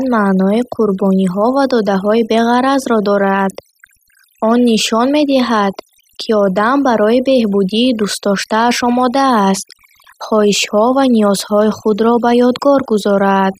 маънои қурбониҳо ва додаҳои беғаразро дорад. Он нишон медиҳад, ки одам барои беҳбудии дӯстдоштааш омода аст, хоҳишҳо ва ниёзҳои худро ба ёдгор гузорад.